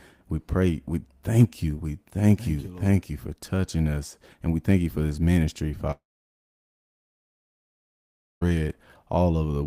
We pray, we thank you, we thank, thank you, you thank you for touching us, and we thank you for this ministry, Father. spread all over the